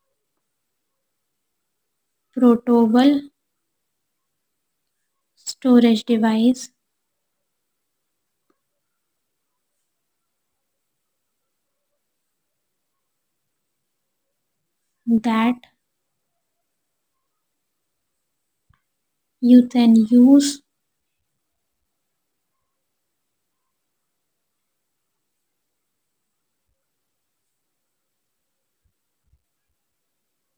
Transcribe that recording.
portable storage device that you can use